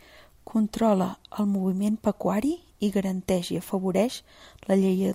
Controla el moviment pecuari i garanteix i afavoreix la lleialtat